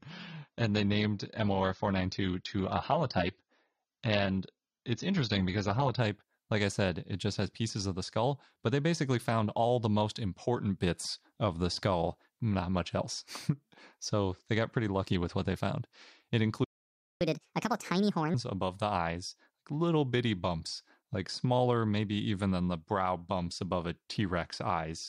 and they named MOR492 to a holotype. And it's interesting because the holotype, like I said, it just has pieces of the skull, but they basically found all the most important bits of the skull, not much else. so they got pretty lucky with what they found. It included a couple tiny horns above the eyes, little bitty bumps, like smaller maybe even than the brow bumps above a T Rex eyes.